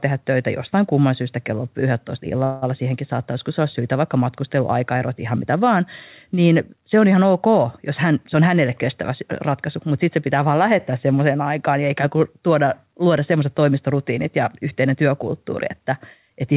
tehdä töitä jostain kumman syystä kello 11 illalla, siihenkin saattaa joskus olla syytä, vaikka matkustelu, aikaerot, ihan mitä vaan, niin se on ihan ok, jos hän, se on hänelle kestävä ratkaisu, mutta sitten se pitää vaan lähettää semmoiseen aikaan ja ikään kuin tuoda, luoda semmoiset toimistorutiinit ja yhteinen työkulttuuri, että että